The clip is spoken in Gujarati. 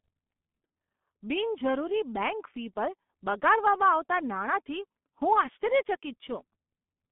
બિનજરૂરી બેંક ફી પર બગાડવામાં આવતા નાણાંથી હું આશ્ચર્યચકિત છું.